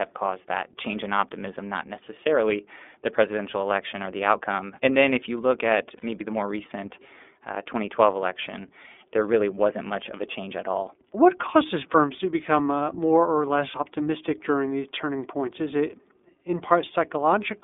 have caused that change in optimism, not necessarily the presidential election or the outcome. And then if you look at maybe the more recent uh, 2012 election, there really wasn't much of a change at all. What causes firms to become uh, more or less optimistic during these turning points? Is it in part psychological,